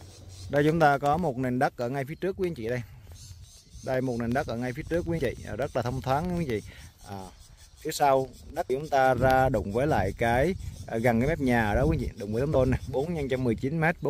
đây chúng ta có một nền đất ở ngay phía trước quý anh chị đây đây một nền đất ở ngay phía trước quý chị ờ, rất là thông thoáng quý anh chị à, phía sau đất chúng ta ra đụng với lại cái à, gần cái mép nhà đó quý anh chị đụng với tấm tôn này 4 nhân trăm 19 m 4